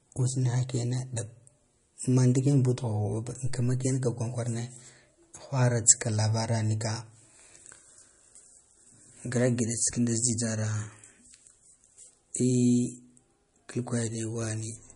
us niha ki gena ɗap am man ndiken bud ghuɓ ghaba bi an kima kiyan ka kwaran kwarane whara tsika lavara nika grak ngida tsi kinda za jhijhara vh kwelkwa wani